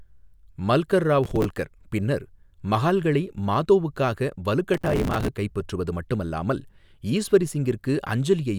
மல்கர் ராவ் ஹோல்கர் பின்னர் மகால்களை மாதோவுக்காக வலுக்கட்டாயமாக கைப்பற்றுவது மட்டுமல்லாமல், ஈஸ்வரி சிங்கிற்கு அஞ்சலியையும்